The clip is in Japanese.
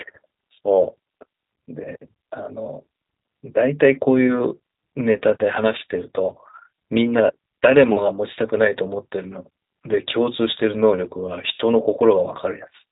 そう。で、あの、大体こういうネタで話してると、みんな誰もが持ちたくないと思ってるの。で、共通してる能力は人の心がわかるやつ。